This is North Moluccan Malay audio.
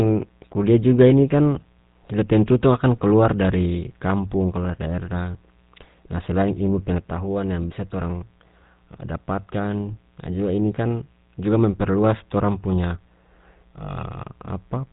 kuliah juga ini kan sudah tentu tong akan keluar dari kampung keluar daerah nah selain ilmu pengetahuan yang bisa torang dapatkan ah juga ini kan juga memperluas torang punya apa